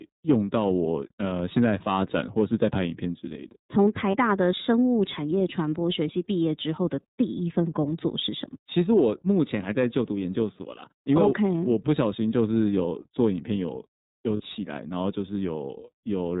用到我呃现在发展或者是在拍影片之类的。从台大的生物产业传播学系毕业之后的第一份工作是什么？其实我目前还在就读研究所啦，因为我不小心就是有做影片，有有起来，然后就是有有